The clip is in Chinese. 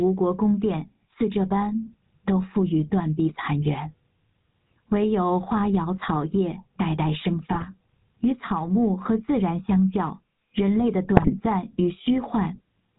吴国宫殿，似这般都赋予断壁残垣。唯有花摇草叶，代代生发。与草木和自然相较，人类的短暂与虚幻